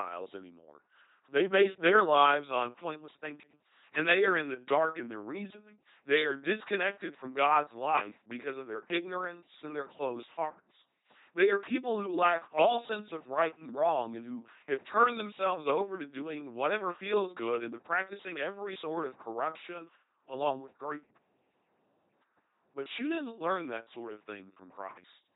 anymore. They base their lives on pointless thinking and they are in the dark in their reasoning. They are disconnected from God's life because of their ignorance and their closed hearts. They are people who lack all sense of right and wrong and who have turned themselves over to doing whatever feels good and to practicing every sort of corruption along with greed. But you didn't learn that sort of thing from Christ.